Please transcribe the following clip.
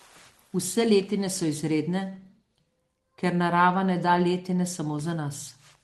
Vse letine so izredne, ker narava ne da letine samo za nas.